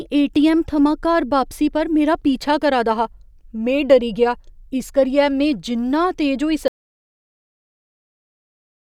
ATM. थमां घर बापसी पर मेरा पीछा करा दा हा। में डरी गेआ इस करियै में जिन्ना तेज होई दौड़ेआ।